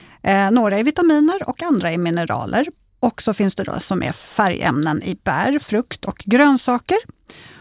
Eh, några är vitaminer och andra är mineraler. Och så finns det då som är färgämnen i bär, frukt och grönsaker.